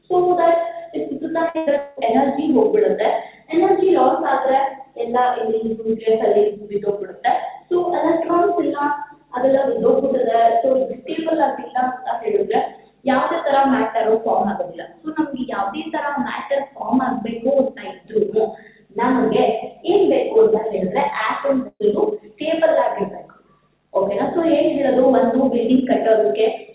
so that if ಸುತ್ತಾನೆ ಇರೋದು energy ಹೋಗ್ಬಿಡುತ್ತೆ energy loss ಆದ್ರೆ ಎಲ್ಲ ಇಲ್ಲಿ ನ್ಯೂಕ್ಲಿಯಸ್ ಅಲ್ಲಿ ಬಿದ್ದೋಗ್ಬಿಡುತ್ತೆ ಸೊ ಎಲೆಕ್ಟ್ರಾನ್ಸ್ ಇಲ್ಲ ಅದೆಲ್ಲ ಒಂದೋಗ್ಬಿಟ್ಟದೆ ಸೊ ಇದು ಸ್ಟೇಬಲ್ ಆಗಿಲ್ಲ ಅಂತ ಹೇಳಿದ್ರೆ ಯಾವುದೇ ತರ ಮ್ಯಾಟರ್ ಫಾರ್ಮ್ ಆಗೋದಿಲ್ಲ ಸೊ ನಮ್ಗೆ ಯಾವುದೇ ತರ ಮ್ಯಾಟರ್ ಫಾರ್ಮ್ ಆಗಬೇಕು ಅಂತ ಇದ್ರು ನಮಗೆ ಏನ್ ಬೇಕು ಅಂತ ಹೇಳಿದ್ರೆ ಆಟಮ್ ಮೊದಲು ಸ್ಟೇಬಲ್ ಆಗಿರ್ಬೇಕು ಓಕೆನಾ ಸೊ ಏನ್ ಹೇಳೋದು ಒಂದು ಬಿಲ್ಡಿಂಗ್ ಕಟ್ಟೋದಕ್ಕೆ